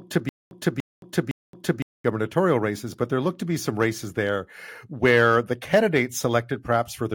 gubernatorial races, but there look to be some races there where the candidates selected perhaps for their